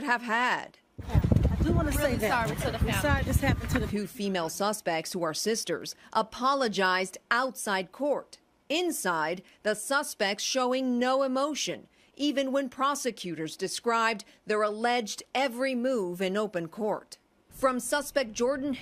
have had. I do want to really say that. Sorry to the family. sorry this happened to the two female suspects, who are sisters, apologized outside court. Inside, the suspects showing no emotion, even when prosecutors described their alleged every move in open court. From suspect Jordan